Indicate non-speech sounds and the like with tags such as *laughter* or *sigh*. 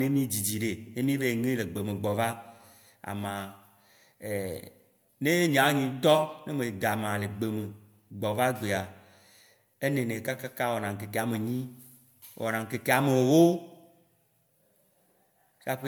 ne mi dzidzi ɖe ne mi ne ŋewo le gbeme gbɔva? Ama, *hesitation* ne nye ya nye ŋtɔ ne me da ama le gbe me gbɔva egbea, enɔ nɛ kakaka wɔna ŋkeke amenyi, wɔna ŋkeke amewo, tsaƒe